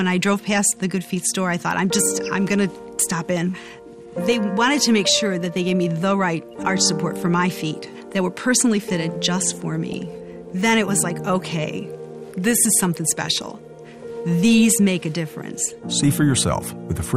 I drove past the Good Feet store, I thought, I'm just, I'm gonna stop in. They wanted to make sure that they gave me the right arch support for my feet that were personally fitted just for me. Then it was like, okay, this is something special. These make a difference. See for yourself with a free